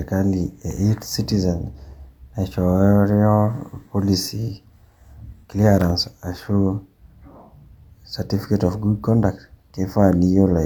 esirkali e e-citizen, naishoo nyoo olisi clearance, ashu certificate of good conduct, kifaa niyiolo